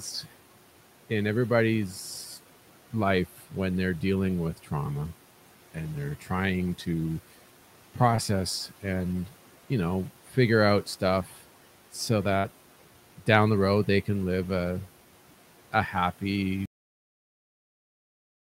in everybody's life when they're dealing with trauma and they're trying to process and, you know, figure out stuff so that down the road they can live a a happy successful